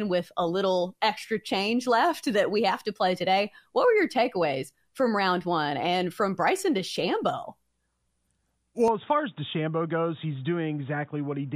with a little extra change left that we have to play today. What were your takeaways from round one and from Bryson DeChambeau? Well, as far as DeChambeau goes, he's doing exactly what he